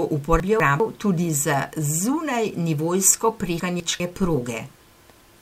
bo uporabljal tudi za zunajnivojsko prečkanje proge.